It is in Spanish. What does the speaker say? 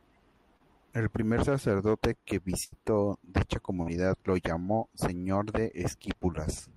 El primer sacerdote que visitó dicha comunidad lo llamó "Señor de Esquipulas".